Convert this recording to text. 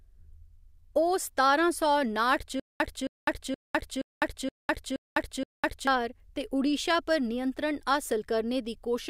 ओह्‌‌ सतारां सौ नाठ च बिहार ते ओडिशा पर नियंत्रण हासल करने दी कोशश